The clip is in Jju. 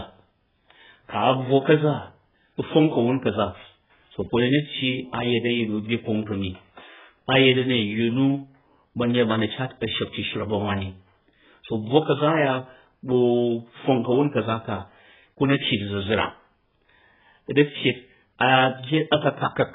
ku a̱ buwo ka̱za u̱ pfwong ka̱wun ka̱za to ku nu na̱tyi a̱ yet a̱yin nu byi kpungtun ni a̱yet a̱nyeyyu na̱ ba̱nyet ba nu tat a̱ shak shishrek ba̱nwan ni, so buwo ka̱za a̱ya bu̱ pfwong ka̱wun ka̱za ka ku na tyi du̱zuzrak, u na̱ tyi a byyi a̱tsatsak